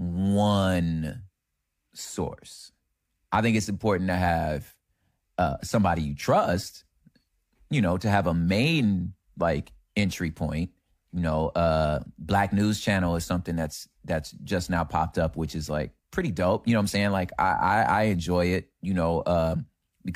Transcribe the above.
one source. I think it's important to have uh, somebody you trust, you know, to have a main like entry point. You know, uh, Black News Channel is something that's that's just now popped up, which is like pretty dope. You know what I'm saying? Like I I, I enjoy it. You know, uh,